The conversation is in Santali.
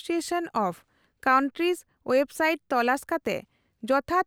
ᱮᱥᱳᱥᱤᱭᱮᱥᱚᱱ ᱚᱯᱷ ᱠᱟᱣᱩᱱᱴᱨᱤᱡᱽ ᱳᱭᱮᱵᱽᱥᱟᱭᱤᱴᱨᱮ ᱛᱚᱞᱟᱥ ᱠᱟᱛᱮ ᱡᱚᱛᱷᱟᱛ